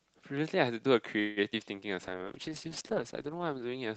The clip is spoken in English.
previously I had to do a creative thinking assignment which is useless I don't know why I am doing it